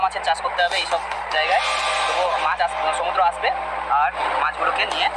মাছের চাষ করতে হবে এইসব জায়গায় তবুও মাছ সমুদ্র আসবে আর মাছগুলোকে নিয়ে